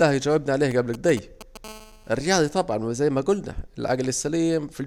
ديه جاوبنا عليه جبل اكده، زي ما جولنا العجل السليم في